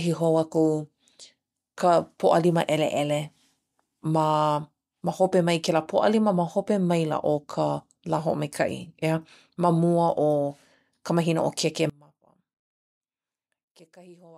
hou aku ka pōʻalima ʻeleʻele ma ma hope mai kēlā pōʻalima ma hope maila o ka lā hoʻomaikaʻi, ʻeā? ma mua o ka mahina o kēkēmapa. kekahi hou